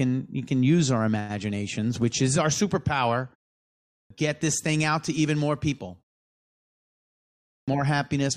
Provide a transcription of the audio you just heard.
can you can use our imaginations which is our superpower get this thing out to even more people more happiness